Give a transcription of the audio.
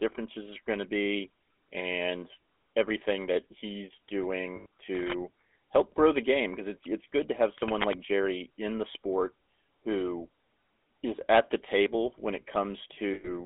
differences are going to be and everything that he's doing to help grow the game because it's it's good to have someone like Gerry in the sport who is at the table when it comes to